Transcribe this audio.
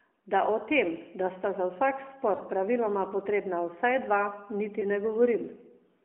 Da o tem, da sta za vsak spor praviloma potrebna vsaj dva, niti ne govorim.